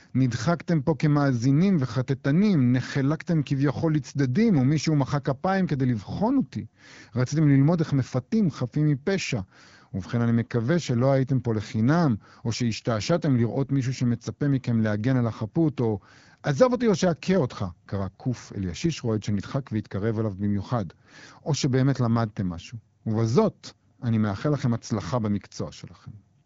נדחקתם פה כמאזינים וחטטנים, נחלקתם כביכול לצדדים, ומישהו מחא כפיים כדי לבחון אותי. רציתם ללמוד איך מפתים חפים מפשע. ובכן, אני מקווה שלא הייתם פה לחינם, או שהשתעשעתם לראות מישהו שמצפה מכם להגן על החפות, או עזוב אותי או שאכה אותך, קרא קוף אל ישיש רועד שנדחק והתקרב אליו במיוחד. או שבאמת למדתם משהו. ובזאת, אני מאחל לכם הצלחה במקצוע שלכם.